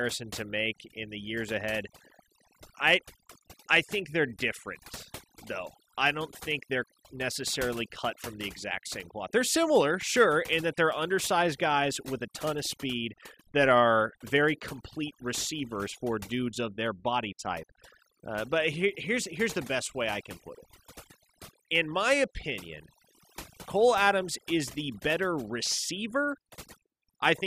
to make in the years ahead. I, I think they're different, though. I don't think they're necessarily cut from the exact same cloth. They're similar, sure, in that they're undersized guys with a ton of speed that are very complete receivers for dudes of their body type. Uh, but here, here's here's the best way I can put it in my opinion, Cole Adams is the better receiver. I